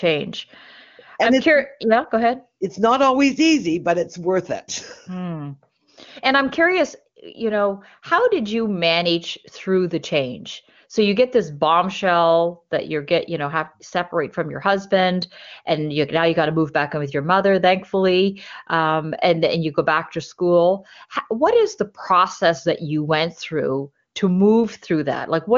change. And I'm curious. Yeah, go ahead. It's not always easy, but it's worth it. Mm. And I'm curious you know, how did you manage through the change? So you get this bombshell that you get, you know, have separate from your husband, and you now you got to move back in with your mother, thankfully, um, and and you go back to school. How, what is the process that you went through to move through that? Like, what